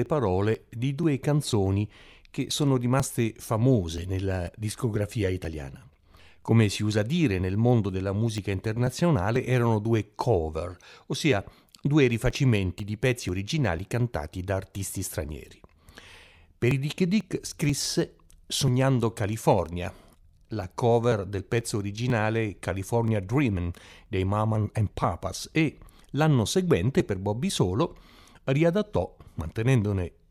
parole di due canzoni che sono rimaste famose nella discografia italiana. Come si usa dire nel mondo della musica internazionale, erano due cover, ossia due rifacimenti di pezzi originali cantati da artisti stranieri. Per i Dick Dick scrisse Sognando California, la cover del pezzo originale California Dreamin' dei Maman and Papas e l'anno seguente per Bobby Solo riadattò, mantenendone